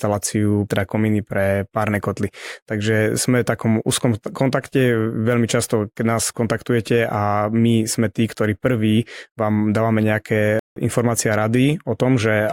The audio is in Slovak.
inštaláciu teda komíny pre párne kotly. Takže sme v takom úzkom kontakte veľmi často, keď nás kontaktujete a my sme tí, ktorí prví vám dávame nejaké e, informácie a rady o tom, že